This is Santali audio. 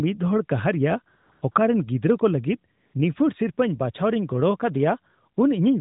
ᱢᱤᱫ ᱦᱚᱲ ᱠᱟᱦᱟᱨᱤᱭᱟᱹ ᱟᱠᱚᱨᱮᱱ ᱜᱤᱫᱽᱨᱟᱹ ᱠᱚ ᱞᱟᱹᱜᱤᱫ ᱱᱤᱯᱷᱩᱴ ᱥᱤᱨᱯᱟᱹᱧ ᱵᱟᱪᱷᱟᱣ ᱨᱤᱧ ᱜᱚᱲᱚ ᱟᱠᱟᱫᱮᱭᱟ ᱩᱱ ᱤᱧᱤᱧ